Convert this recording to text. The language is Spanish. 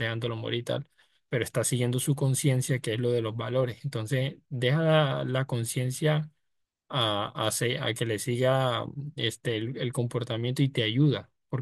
dejándolo morir y tal, pero estás siguiendo su conciencia, que es lo de los valores. Entonces, deja la, la conciencia a, a, se- a que le siga este, el, el comportamiento y te ayuda,